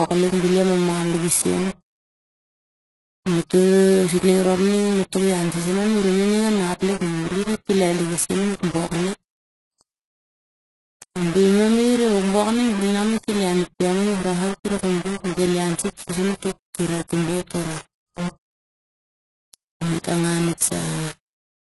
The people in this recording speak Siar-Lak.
lik bel i hamamam liki sen sitning rop ning matoh rere ian sis apilai liki sen ni bokbok lik. ap bel mah, ire bokbok ning bel mah matoh rere ian sis samah an murun i a anat lik ning, bel ire apilai liki sen ni bokbok lik. ap bel mah. ire bokbok ning bel mah matoh re ian ep biam on ep rah ap ep kirai kobot. met reh ian sah ep sis on toh kirai kobot ap toh rah. met angan itsah.